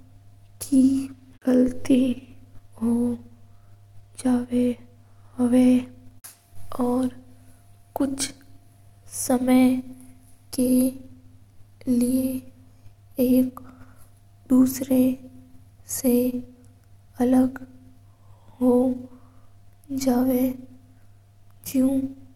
के गली ऊ जोजवा मान जा कणि भाय यार वो नहि आ मना